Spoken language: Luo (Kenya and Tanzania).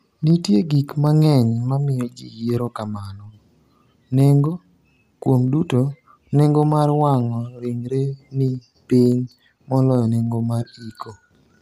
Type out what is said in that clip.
Nitie gik mang’eny ma miyo ji yiero kamano: Nengo: Kuom duto, nengo mar wang’o ringre ni piny moloyo nengo mar iko.